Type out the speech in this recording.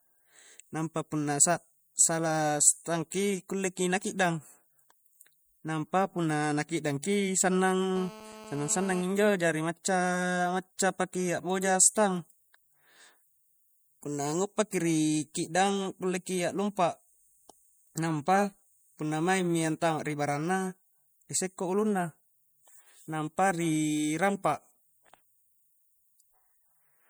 nampa punna sa-salaa stang ki kulleki na ki'dang, nampa punna na ki'dang ki sannang-sannang-sannang injo jari macca-macca paki a'boja stang punna nguppaki ri ki'dang kulleki a'lumpak nampa punna maing mi antama ri baranna ri sekko ulunna nampa ri rampa'